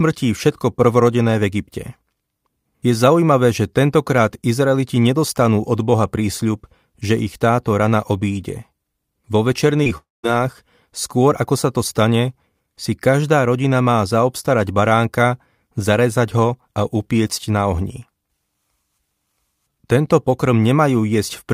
usmrtí všetko prvorodené v Egypte. Je zaujímavé, že tentokrát Izraeliti nedostanú od Boha prísľub, že ich táto rana obíde. Vo večerných hodinách, skôr ako sa to stane, si každá rodina má zaobstarať baránka, zarezať ho a upiecť na ohni. Tento pokrm nemajú jesť v